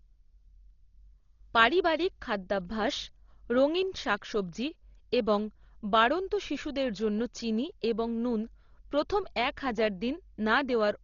পারিবারিক খাদ্যাভ্যাস, রঙীন শাকসবজি এবং বাড়ন্ত শিশুদের জন্য চিনি এবং নুন প্রথম এক হাজার দিন না দেওয়ার